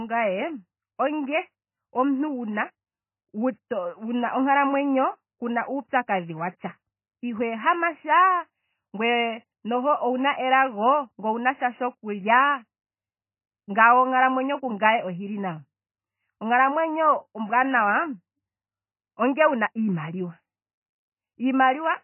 kungaye onge omuntu wuna onkalamwenyo kuna uupyakadhi watsha, iho ehama tsha. ngweye, noho ngweye owuna elago ngeenge owuna tsha tshokulya, ngano onkalamwenyo kungaye ohili nawa, onkalamwenyo ombwaanawa onge wuna iimaliwa, iimaliwa